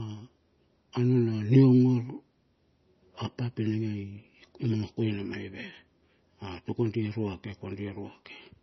anuna niongor apap ininge i i imanga koina maive tuk kodi iruake koina iruake